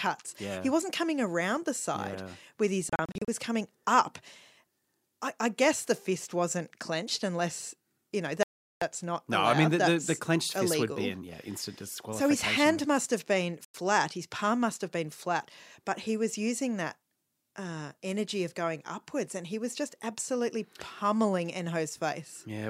uppercuts. Yeah. He wasn't coming around the side yeah. with his arm, he was coming up. I, I guess the fist wasn't clenched unless you know that's that's not no allowed. i mean the, the, the, clenched fist illegal. would be in yeah instant disqualification so his hand must have been flat his palm must have been flat but he was using that uh, energy of going upwards and he was just absolutely pummeling enho's face yeah